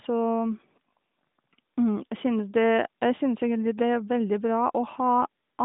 Så jeg synes det jeg synes egentlig det er veldig bra å ha